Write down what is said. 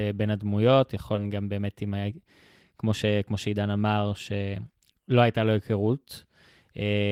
בין הדמויות. יכול גם באמת, אם היה, כמו, ש, כמו שעידן אמר, ש... לא הייתה לו היכרות. אה,